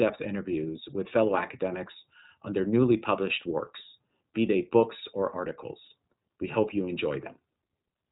depth interviews with fellow academics on their newly published works, be they books or articles. We hope you enjoy them.